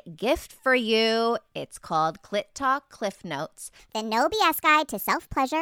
gift for you. It's called Clit Talk Cliff Notes, the no BS guide to self pleasure